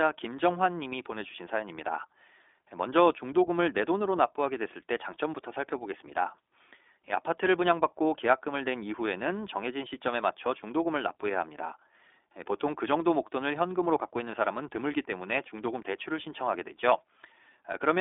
김정환 님이 보내주신 사연입니다. 먼저 중도금을 내 돈으로 납부하게 됐을 때 장점부터 살펴보겠습니다. 아파트를 분양받고 계약금을 낸 이후에는 정해진 시점에 맞춰 중도금을 납부해야 합니다. 예, 보통 그 정도 목돈을 현금으로 갖고 있는 사람은 드물기 때문에 중도금 대출을 신청하게 되죠. 아, 그러면